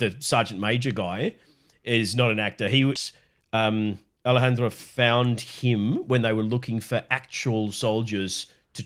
the the sergeant major guy, is not an actor. He was. Um, Alejandro found him when they were looking for actual soldiers to